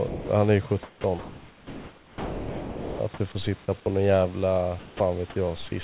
Och han är 17. att du får sitta på någon jävla, fan vet jag,